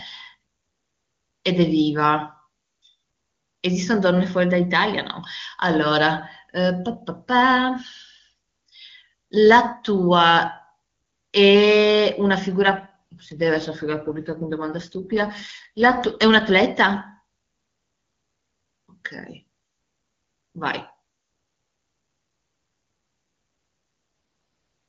ed è viva. Esistono donne fuori dall'Italia? No. Allora, eh, pa, pa, pa. La tua è una figura, se deve essere una figura pubblica, quindi domanda stupida. La tua è un atleta? Ok. Vai,